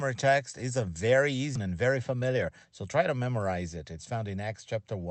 text is a very easy and very familiar. So try to memorize it. It's found in Acts chapter